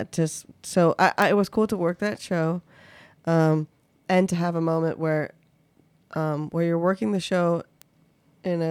just so I, I, it was cool to work that show, um, and to have a moment where, um, where you're working the show, in